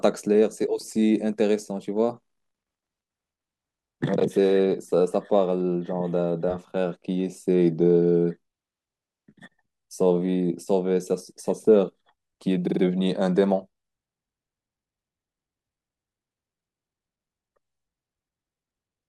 Attack Slayer, c'est aussi intéressant, tu vois. Ouais, c'est, ça, ça parle, genre, d'un d'un frère qui essaie de sauver, sauver sa, sa sœur qui est devenue un démon.